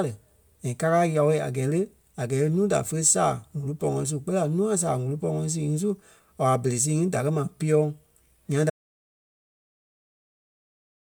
ɣále. And ka kàa yao a gɛɛ lé, a gɛɛ nuu da fé sàa ŋ̀úrui pɔnɔɔ su kpɛɛ la nuu a sàa ŋ̀úrui pɔŋɔɔ sii ŋí su or a bere sii ŋí da kɛ̀ ma píyɔŋ. Nyaŋ da